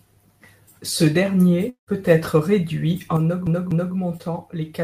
Ce dernier peut être réduit en augmentant les cadences de